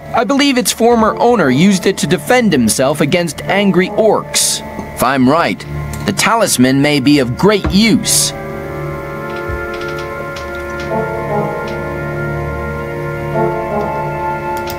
I believe its former owner used it to defend himself against angry orcs. If I'm right, the talisman may be of great use.